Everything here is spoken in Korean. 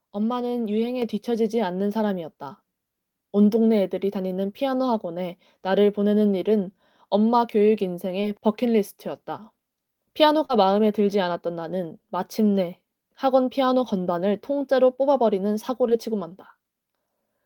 엄마는 유행에 뒤처지지 않는 사람이었다. 온 동네 애들이 다니는 피아노 학원에 나를 보내는 일은 엄마 교육 인생의 버킷리스트였다. 피아노가 마음에 들지 않았던 나는 마침내 학원 피아노 건반을 통째로 뽑아버리는 사고를 치고 만다.